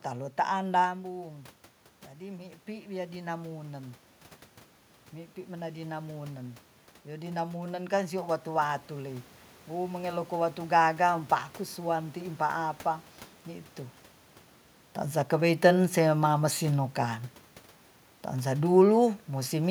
lota andambung jadi mipi biadinamunen- yadinamunen kan sio watu-watu le wu ngomeloko watu gaga paku suanti pa'apa nyi'tu taansakaweiten semamesin nokan taansa dulu mosimi'pi